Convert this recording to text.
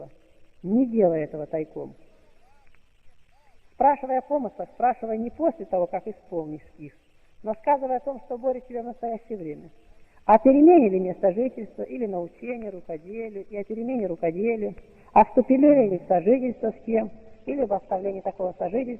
Не делай этого тайком. Спрашивая о помыслах, спрашивай не после того, как исполнишь их, но сказывая о том, что борет тебя в настоящее время – о а перемене ли места жительства или научении рукоделию, и о перемене рукоделия, о вступили ли в сожительство с кем, или в оставлении такого сожительства